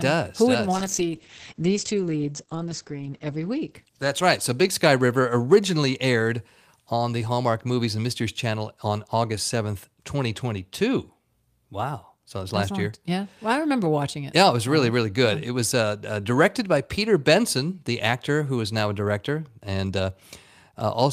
does. Who does. wouldn't want to see these two leads on the screen every week? That's right. So Big Sky River originally aired on the Hallmark Movies and Mysteries channel on August 7th, 2022. Wow. So it was last year. Yeah. Well, I remember watching it. Yeah, it was really, really good. It was uh, uh, directed by Peter Benson, the actor who is now a director, and uh, uh